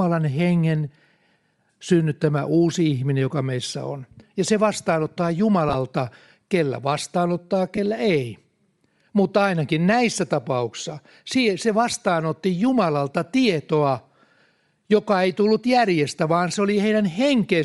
Jumalan hengen synnyttämä uusi ihminen, joka meissä on. Ja se vastaanottaa Jumalalta, kellä vastaanottaa, kellä ei. Mutta ainakin näissä tapauksissa se vastaanotti Jumalalta tietoa, joka ei tullut järjestä, vaan se oli heidän henkeensä